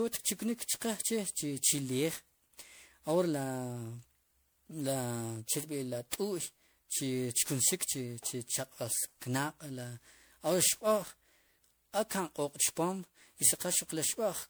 xoot i kchuknik chqe la xoot kchuknik chqe chi leej aor la, la cherb'i'lo la t'u'y chi kchkunsxik chi, chi chaq'sb'al knaq' la aor la xb'o'j o ka'n q'ooq chpom i siqal li xb'o'j